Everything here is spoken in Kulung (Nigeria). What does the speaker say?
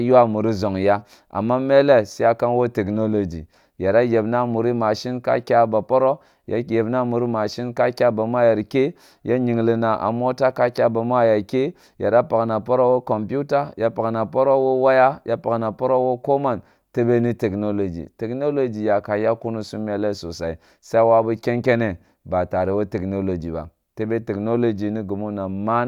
muri nzongyah, amma meleh suyakam woh technology, yira yepna muri machine ka kyah ba poroh, ya yepna muri machine ka kyah bami ya yeri kyeh, yira nghinglina ah mota ka kyah bami ah yeri kyeh, yira nghinglina ah mota ka kyah bami ya yeri kyeh, yira pakna poroh woh computr, ya pakna ko man tebeni technology, technology yaka yak kunisum melah sosai su ya wawu ken kenneh botareh woh technology tebe technology ni gima na manag